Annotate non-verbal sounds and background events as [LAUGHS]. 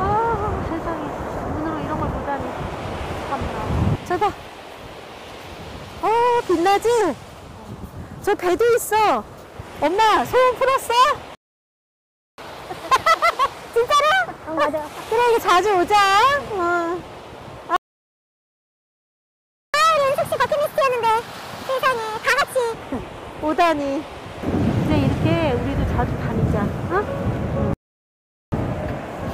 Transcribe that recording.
대박 어 빛나지? 저 배도 있어 엄마 소원 풀었어? [LAUGHS] 진짜로? 어, 맞아 그래 이제 자주 오자 어. 아 우리 은숙씨 버킷리스트였는데 세상에 다 같이 오다니 이제 이렇게 우리도 자주 다니자 어? 응.